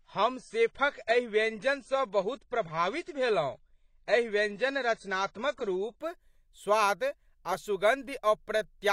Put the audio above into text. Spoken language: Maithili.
हम शेफ क एहि व्यञ्जनसँ बहुत प्रभावित भेलहुँ, एहि व्यञ्जनकरचनात्मक रूप , स्वाद आ सुगन्धि अप्रत्याशित